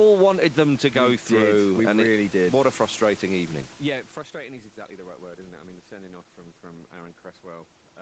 all wanted them to go we through. Did. We really it, did. What a frustrating evening. Yeah, frustrating is exactly the right word, isn't it? I mean, the sending off from, from Aaron Cresswell.